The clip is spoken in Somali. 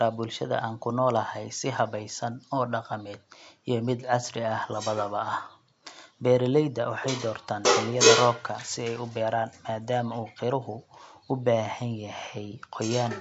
bulshada aan ku noolahay si habaysan oo dhaqameed iyo mid casri ah labadaba ah. Beeraleyda waxay doortaan xilliyada roobka si ay u beeraan, maadaama uu qiruhu u baahan yahay qoyaan